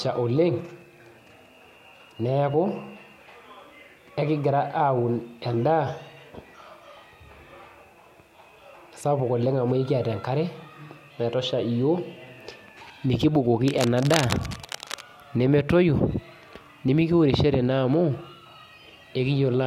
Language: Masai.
pesha oleng neaku ekingira aun endaa sapuk amu ekiata enkare naitosha yiok nikibukoki enadaa nemetoyu nimikimirishore naamu ekiyiolo